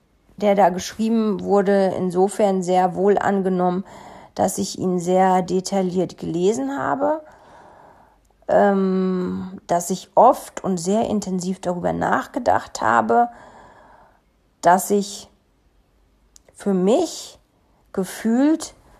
der da geschrieben wurde, insofern sehr wohl angenommen, dass ich ihn sehr detailliert gelesen habe, ähm, dass ich oft und sehr intensiv darüber nachgedacht habe, dass ich für mich gefühlt